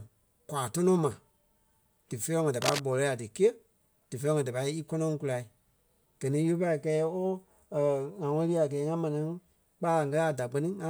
kwaa tɔnɔ ma. Dífeerɛ ŋɔɔ da pai ɓɔlɛɛ̂i a díkîa. Dífeerɛ ŋɔɔ da pai í kɔnɔŋ kula. Gɛ ni ífe pâi kɛɛ yɛ ooo or ŋa ŋɔnɔ lii a gɛɛ ŋa manaa kpálaŋ kɛ̀ a da kpɛ́ni ŋa